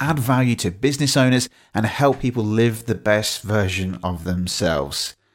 add value to business owners and help people live the best version of themselves.